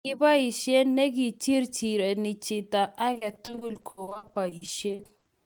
ki besye ne kichirchirwni chito age tugul kowo boisiet